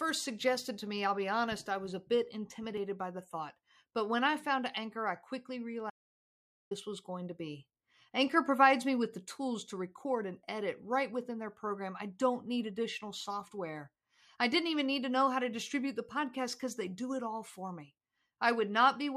first suggested to me, I'll be honest, I was a bit intimidated by the thought. But when I found Anchor, I quickly realized this was going to be. Anchor provides me with the tools to record and edit right within their program. I don't need additional software. I didn't even need to know how to distribute the podcast because they do it all for me. I would not be